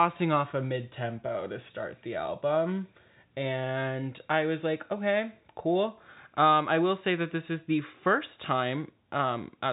tossing off a mid tempo to start the album. And I was like, okay, cool. Um, I will say that this is the first time um, out